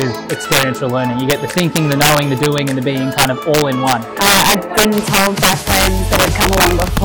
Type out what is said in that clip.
with experiential learning. You get the thinking, the knowing, the doing and the being kind of all in one. Uh, I'd been told by friends that had come along before